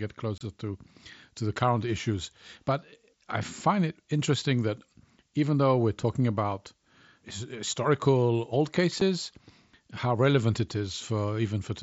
get closer to to the current issues. But I find it interesting that even though we're talking about historical old cases, how relevant it is for even for